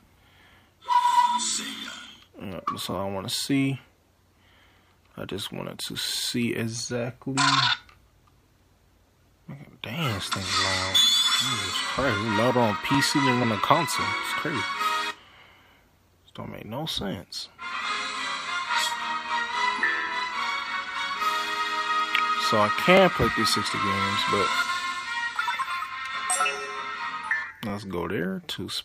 Yep, that's all I wanna see. I just wanted to see exactly. Damn, this thing loud. Jesus Christ, louder on PC than on the console. It's crazy. This don't make no sense. So I can play 360 games, but let's go there to